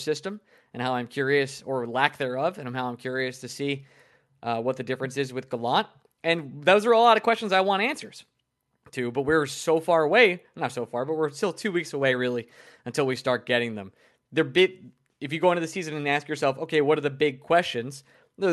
system and how I'm curious or lack thereof, and how I'm curious to see uh, what the difference is with Gallant. And those are a lot of questions I want answers to, but we're so far away, not so far, but we're still two weeks away really until we start getting them. They're bit, if you go into the season and ask yourself, okay, what are the big questions? There